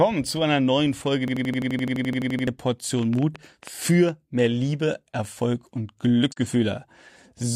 willkommen zu einer neuen Folge Portion Mut für mehr Liebe, Erfolg und Glücksgefühle.